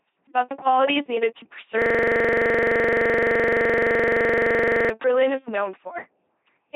about the qualities needed to preserve that Berlin is known for,